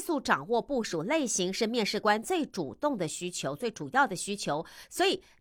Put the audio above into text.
速掌握部署类型是面试官最主动的需求，最主要的需求。所以